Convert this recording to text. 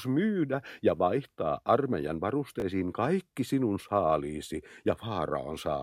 myydä ja vaihtaa armeijan varusteisiin kaikki sinun saaliisi ja Faaraon